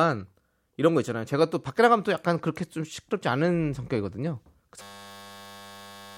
이런 거 있잖아요. 제가 또 밖에 나가면 또 약간 그렇게 좀 시끄럽지 않은 성격이거든요. 그